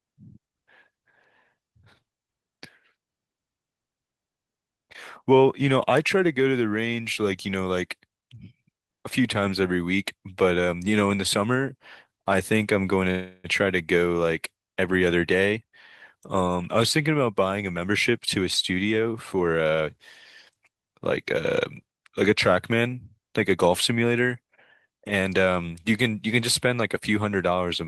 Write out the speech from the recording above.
Well, you know, I try to go to the range like, you know, like a few times every week, but um, you know, in the summer, I think I'm going to try to go like every other day. Um, I was thinking about buying a membership to a studio for uh like uh like a TrackMan, like a golf simulator. And um you can you can just spend like a few hundred dollars a